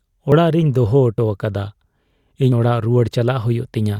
ᱚᱲᱟᱜ ᱨᱮᱧ ᱫᱚᱦᱚ ᱚᱴᱚᱣᱟᱠᱟᱫᱟ ᱾ ᱤᱧ ᱚᱲᱟᱜ ᱨᱩᱣᱟᱹᱲ ᱪᱟᱞᱟᱜ ᱦᱩᱭᱩᱜ ᱛᱤᱧᱟ ᱾